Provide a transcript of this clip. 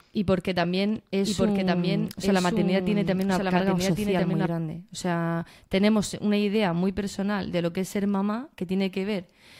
Y porque también es un, o sea, la maternidad tiene también una carga social muy grande, o sea, tenemos una idea muy personal de lo que es ser mamá que tiene que ver